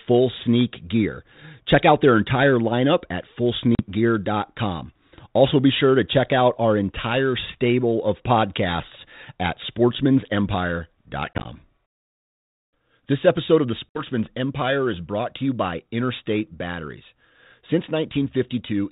Full Sneak Gear. Check out their entire lineup at fullsneakgear.com. Also, be sure to check out our entire stable of podcasts at sportsmansempire.com. This episode of the Sportsman's Empire is brought to you by Interstate Batteries. Since 1952,